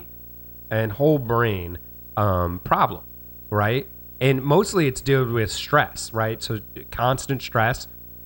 and whole brain um, problem right and mostly it's dealing with stress, right? So constant stress